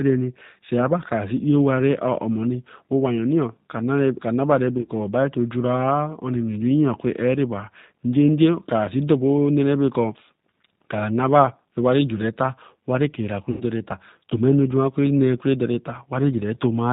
eyeh awa ra ati omeni, ka na bara bo obai oku bae are bac to jura conini ju fearu njenje kor sun de ber onee ra be koer ka naba ebarijuni eta, toma enu jara Korn nere eta